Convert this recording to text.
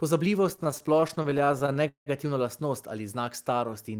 Pozabljivost na splošno velja za negativno lastnost ali znak starosti